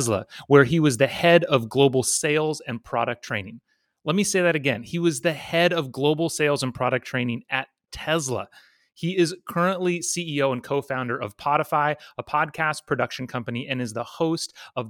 Tesla, where he was the head of global sales and product training. Let me say that again. He was the head of global sales and product training at Tesla. He is currently CEO and co founder of Podify, a podcast production company, and is the host of